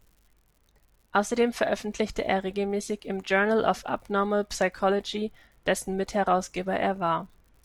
Außerdem veröffentlichte er regelmäßig im "Journal of Abnormal Psychology", dessen Mitherausgeber er war.